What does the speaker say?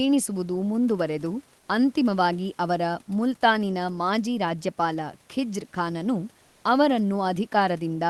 ಕ್ಷೀಣಿಸುವುದು ಮುಂದುವರೆದು, ಅಂತಿಮವಾಗಿ ಅವರ ಮುಲ್ತಾನಿನ ಮಾಜಿ ರಾಜ್ಯಪಾಲ ಖಿಜ್ರ್‌ ಖಾನನು ಅವರನ್ನು ಅಧಿಕಾರದಿಂದ